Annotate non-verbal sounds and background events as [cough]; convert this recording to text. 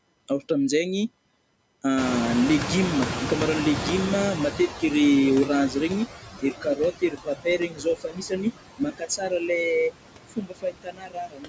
ôtra amzegny [hesitation] légumes, ankamaroany légumes a matetik ré orange regny, ery carottes, ery papaye regny zô fa agnisagny mankatsara lai [hesitation] fomba fahitana raha